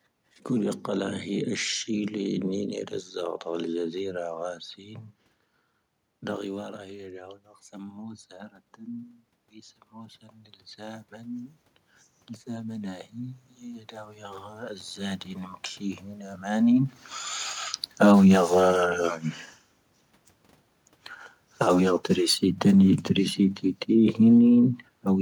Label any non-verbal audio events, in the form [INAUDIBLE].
ⴽⵓⵍⴰ ⵇⴰⵍⴰⵀⴻ ⴰⵙⵀⴻⵍⵉⵏⴻ ⵣⴰⵔⵜⴰⵏⵉ ⵢⴰⵣⵉⵔⴰ ⵡⴰⵙⵉ ⵀⵉⵢⴰ ⴰⵇⵙⴰⵏ ⵎⵓⵙⴰ ⵜⴰⵏ ⵎⵓⵙⵍⵉ ⵀⵉⵙⴰ ⴱⴰⵏ [NOISE] ⴰⵓ ⵢⴰⴳⴰⵔⴰⴰⵓ ⵢⴰⴳⵜⴰ ⵔⵉⵙⵉ ⵏⴰⵏⵎ ⵏⴷⵉⵡⵉ ⵏⴷⵉⵡⵉ ⵍⵉⵙⴰⵔⴼ